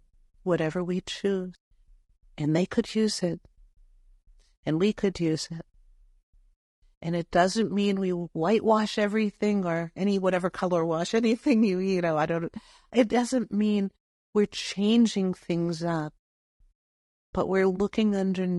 whatever we choose. And they could use it, and we could use it. And it doesn't mean we whitewash everything or any whatever color wash anything you, you know, I don't, it doesn't mean we're changing things up, but we're looking underneath.